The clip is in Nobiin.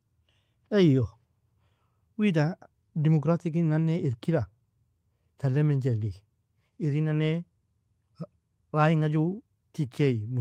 Eyyo weeda demokratiki nane irkila, tale mene jelli, Irin nane raay inga ju tichei,